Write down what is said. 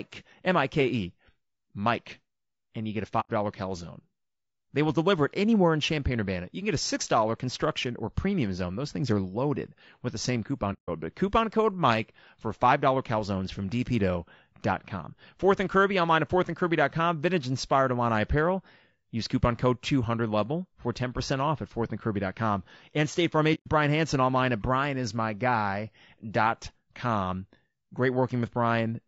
M I K E, Mike and you get a $5 calzone. They will deliver it anywhere in Champaign Urbana. You can get a $6 construction or premium zone. Those things are loaded with the same coupon code. But coupon code Mike for $5 calzones from dpdough.com. Fourth and Kirby online at fourthandkirby.com. Vintage inspired Illini apparel. Use coupon code 200 level for 10% off at fourthandkirby.com. And State Farm agent Brian Hanson online at brianismyguy.com. Great working with Brian,